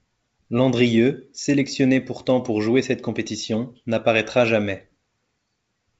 Landrieux, sélectionnée pourtant pour jouer cette compétition, n'apparaîtra jamais.